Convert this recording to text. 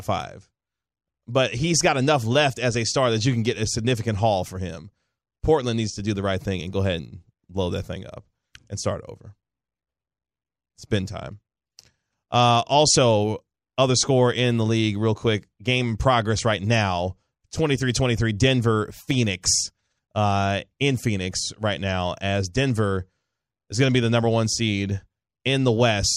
five but he's got enough left as a star that you can get a significant haul for him. Portland needs to do the right thing and go ahead and blow that thing up and start over. Spend time. Uh, also, other score in the league, real quick game progress right now 23 23, Denver, Phoenix, uh, in Phoenix right now, as Denver is going to be the number one seed in the West.